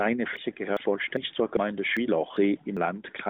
Seine Fläche gehört vollständig zur Gemeinde Schwielochsee im Landkreis